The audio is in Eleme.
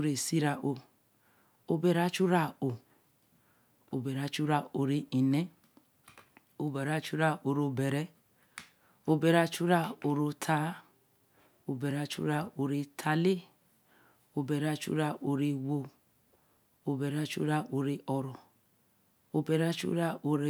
Obɛra-chu-rɛ-sira'o, Obɛra-chu-rā-o, Obɛra-chu-rā-a'o-ine, Obɛra-chu-ra-orobɛrɛ, Obɛra-chu-ra-oro-taa, Obɛra-chu-rā-o-re-taale, Obɛra-chu-ra-o-re-wo, Obɛra-chu-rɛ̄-a'o-rɛ̄-ɔɔrɔ, Obɛra-chu-rɛ̄-araba,